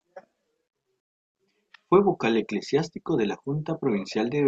Fue vocal eclesiástico de la Junta Provincial de